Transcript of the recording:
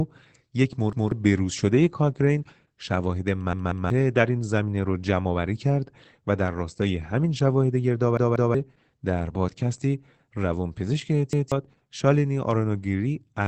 یک مرور بروز شده کاگرین شواهد مربوطه در این زمینه رو جمع کرد و در راستای همین شواهد گردآوری شده در پادکستی روانپزشک اعتیاد شالینی آرانوگیری